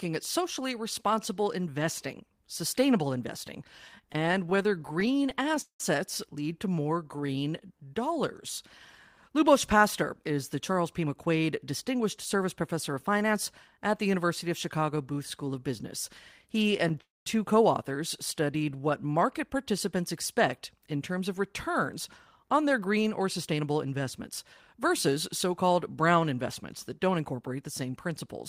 at socially responsible investing, sustainable investing, and whether green assets lead to more green dollars. Lubos Pastor is the Charles P. McQuade Distinguished Service Professor of Finance at the University of Chicago Booth School of Business. He and two co authors studied what market participants expect in terms of returns on their green or sustainable investments versus so called brown investments that don't incorporate the same principles.